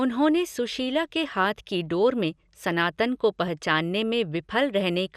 उन्होंने सुशीला के हाथ की डोर में सनातन को पहचानने में विफल रहने